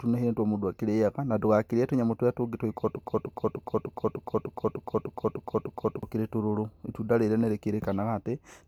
tũgĩtunĩhĩrĩire nĩtuo mũndũ akĩrĩaga na ndũgakĩrĩe tũnyamũ tũrĩa tũngĩ tũgĩkoragwo tũkĩhana tũrĩ tũrũrũ. Itunda rĩrĩ nĩrĩkĩrĩkanaga atĩ